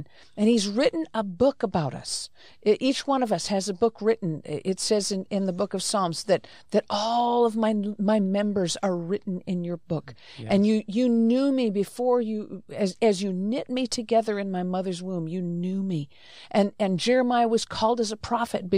and He's written a book about us. Each one of us has a book written. It says in, in the book of Psalms that that all of my my members are written in your book, yes. and you you knew me before you as as you knit me together in my mother's womb. You knew me, and and Jeremiah was called as a prophet